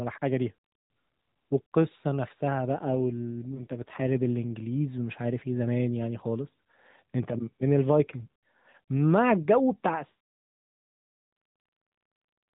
ولا حاجة ليها والقصة نفسها بقى وال... انت بتحارب الانجليز ومش عارف ايه زمان يعني خالص انت من الفايكنج مع الجو بتاع